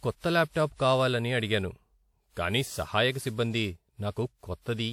కొత్త ల్యాప్టాప్ కావాలని అడిగాను, కానీ సహాయక సిబ్బంది నాకు కొత్తది